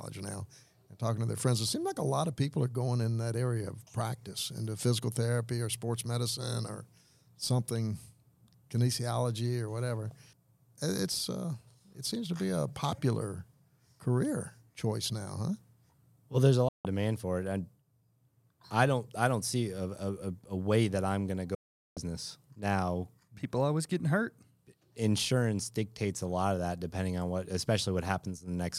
college now, and talking to their friends. It seems like a lot of people are going in that area of practice into physical therapy or sports medicine or something, kinesiology or whatever. It's uh, it seems to be a popular career choice now, huh? Well, there's a lot demand for it. And I don't I don't see a, a, a way that I'm going to go business now. People always getting hurt. Insurance dictates a lot of that, depending on what, especially what happens in the next